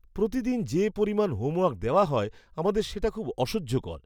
প্রতিদিন যে পরিমাণ হোমওয়ার্ক দেওয়া হয় আমাদের সেটা খুব অসহ্যকর!